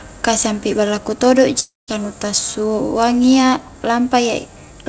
ka siampi ballaku todo ji, ka nu ta suangiya lampay-lampai